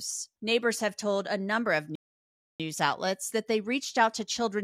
Neighbors have told a number of news outlets that they reached out to Children's